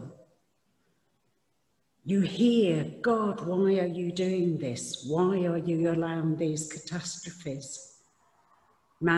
You hear, God, why are you doing this? Why are you allowing these catastrophes?